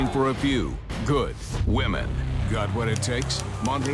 for a few good women. Got what it takes? Monday